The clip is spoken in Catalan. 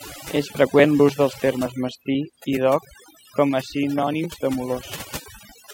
És freqüent l'ús dels termes mastí i dog com a sinònims de molós.